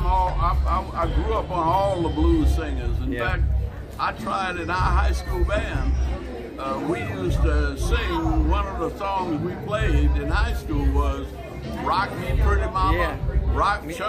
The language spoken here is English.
all, I, I, I, grew up on all the blues singers. In yeah. fact, I tried in our high school band we used to sing, one of the songs we played in high school was Rock Me Pretty Mama, yeah. Rock me. Chunk